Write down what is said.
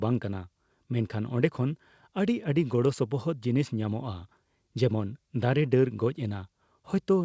ᱵᱟᱝ ᱠᱟᱱᱟ ᱢᱮᱱᱠᱷᱟᱱ ᱚᱱᱰᱮ ᱠᱷᱚᱱ ᱟᱹᱰᱤ ᱟᱹᱰᱤ ᱜᱚᱲᱚᱥᱚᱯᱚᱦᱚᱫ ᱡᱤᱱᱤᱥ ᱧᱟᱢᱚᱜᱼᱟ ᱡᱮᱢᱚᱱ ᱫᱟᱨᱮ ᱰᱟᱹᱨ ᱜᱚᱡ ᱮᱱᱟ ᱦᱚᱭᱛᱳ